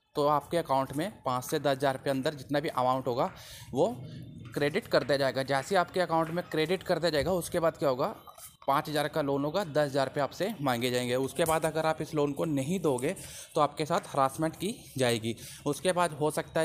तो आपके अकाउंट में पाँच से दस हज़ार अंदर जितना भी अमाउंट होगा वो क्रेडिट कर दिया जाएगा जैसे आपके अकाउंट में क्रेडिट कर दिया जाएगा उसके बाद क्या होगा पाँच हज़ार का लोन होगा दस हज़ार रुपये आपसे मांगे जाएंगे उसके बाद अगर आप इस लोन को नहीं दोगे तो आपके साथ हरासमेंट की जाएगी उसके बाद हो सकता है